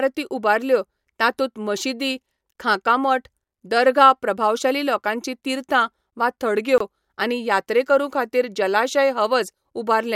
इमारती उबारल्यो, तातूंत मशिदी, खांका मठ, दरगाह प्रभावशाली लोकांचीं तीर्थां वा थडग्यो आनी यात्रेकरुंखातीर जलाशय हवज उबारले.